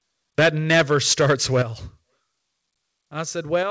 That never starts well. I said, Well,